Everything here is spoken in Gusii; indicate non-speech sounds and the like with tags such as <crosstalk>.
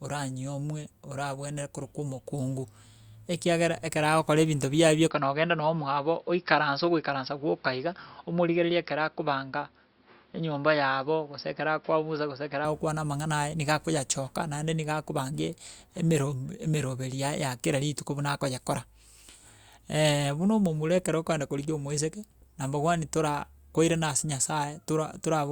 oranyiomwe, orabwenere korokwa omokungu ekiagera, ekero agokora ebinto biaye bioka nogenda noo mwabo, oikaranse ogoikaransa gwoka iga, omorigereri ekero akobanga enyomba yabo, gose ekero akoabusa gose ekero agokwana amang'ana aye niga akoyachoka naende niga akobangaa emero emeroberi yaye ya kera rituko buna akoyekora. <hesitation> buna omomura ekero okoenda korigia omoiseke, number one tora koirana ase nyasaye, tora torabori